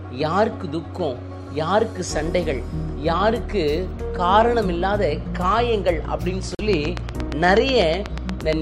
யாருக்கு துக்கம் யாருக்கு சண்டைகள் யாருக்கு காரணம் இல்லாத காயங்கள் அப்படின்னு சொல்லி நிறைய இந்த